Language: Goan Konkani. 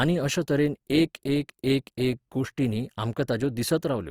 आनी अशा तरेन एक एक एक एक गोश्टी न्ही आमकां ताज्यो दिसत रावल्यो.